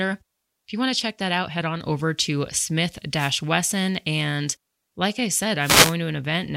If you want to check that out, head on over to Smith Wesson. And like I said, I'm going to an event